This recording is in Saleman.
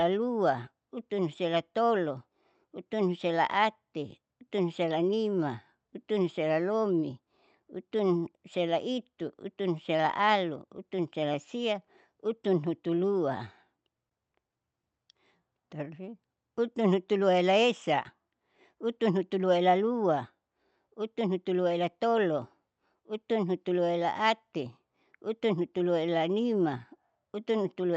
lua, utunusaela tolo, utunusaela ati, utunusaela nima, utunusaela lomi, utunusaela itu, utunusaela alu, utunusaela sia, utunhutulua, utunhutuluaela esa, utunhutuluaela lua, utunhutuluaela tolo, utunhutuluaela ati, utunhutuluaela nima, utunhutuluaela